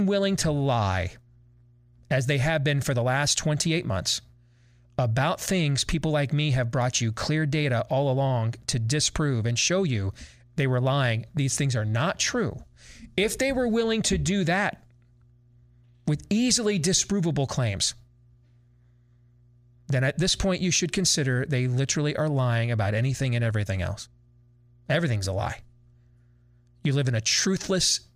willing to lie, as they have been for the last 28 months, about things people like me have brought you clear data all along to disprove and show you they were lying, these things are not true. If they were willing to do that with easily disprovable claims, then at this point you should consider they literally are lying about anything and everything else. Everything's a lie. You live in a truthless